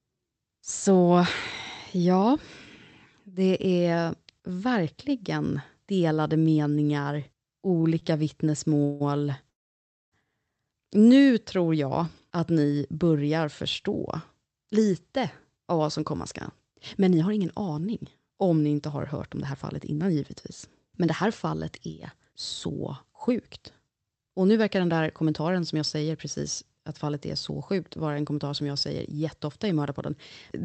Så ja, det är verkligen delade meningar, olika vittnesmål. Nu tror jag att ni börjar förstå lite av vad som komma ska. Men ni har ingen aning om ni inte har hört om det här fallet innan givetvis. Men det här fallet är så sjukt. Och nu verkar den där kommentaren som jag säger precis att fallet är så sjukt var en kommentar som jag säger jätteofta i Mördarpodden. Det